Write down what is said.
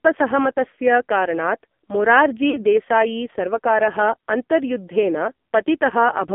अल्पसहमतस्य कारणात् मोरार्जी देसायी सर्वकारः अन्तर्युद्धेन पतितः अभवत्।